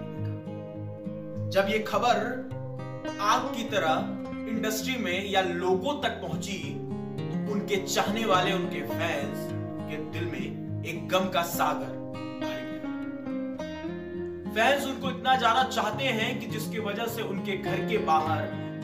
का जब ये खबर आग की तरह इंडस्ट्री में या लोगों तक पहुंची तो उनके चाहने वाले उनके फैंस के दिल में एक गम का सागर फैंस उनको इतना ज्यादा चाहते हैं कि जिसकी वजह से उनके घर के बाहर